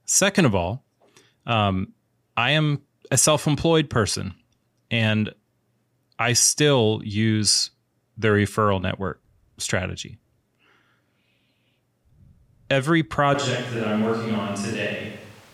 Second of all, um, I am a self-employed person, and I still use the referral network strategy every project that I'm working on today